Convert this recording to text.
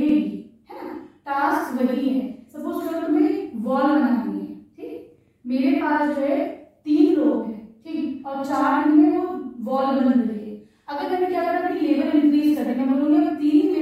बढ़ेगी है ना टास्क वही है सपोज करो तुम्हें वॉल बनानी मेरे पास जो है तीन लोग हैं ठीक और चार दिन में वो वॉल बन रही है अगर मैंने क्या करा अपनी लेबर इंक्रीज कर दी मैं बोलूंगी अब तीन ही मेरे